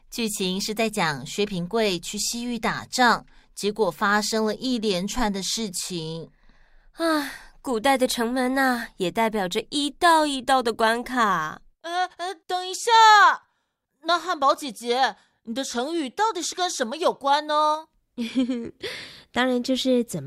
剧情是在讲薛平贵去西域打仗，结果发生了一连串的事情啊。古代的城门呐，也代表着一道一道的关卡。呃呃，等一下，那汉堡姐姐。你的成语到底是跟什么有关呢？当然就是怎么